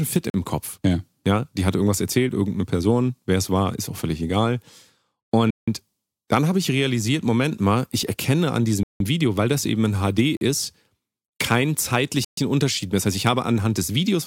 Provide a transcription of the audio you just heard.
schön fit im Kopf. Ja. ja, die hat irgendwas erzählt, irgendeine Person, wer es war, ist auch völlig egal. Und dann habe ich realisiert, Moment mal, ich erkenne an diesem Video, weil das eben in HD ist, keinen zeitlichen Unterschied mehr. Das heißt, ich habe anhand des Videos,